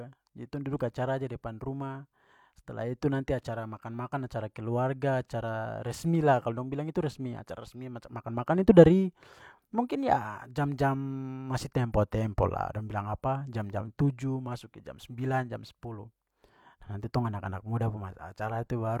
ka. Jadi tong duduk acara aja depan rumah setelah itu nanti acara makan-makan, acara keluarga, acara resmi la, kalo dong bilang itu resmi, acara resmi. Makan-makan itu dari mungkin ya jam-jam masih tempo-tempo la. Dong bilang apa, jam-jam tujuh, masuk ke jam sembilan, jam sepuluh. Nanti tong anak-anak muda mo masuk acara tu